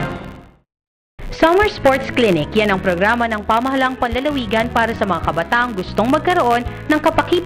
Summer Sports Clinic, yan ang programa ng pamahalang panlalawigan para sa mga kabataang gustong magkaroon ng